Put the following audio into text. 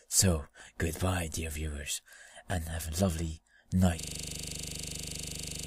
So, goodbye, dear viewers, and have a lovely, nice